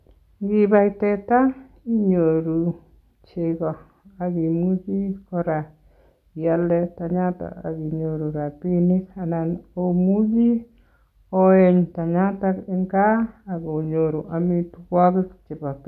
Inibai teta inyoru cheko ak imuchi kora ialde tanyaton ak inyoru rabinik anan omuchi oeny tanyatak en kaa ak inyoru amitwokik chebo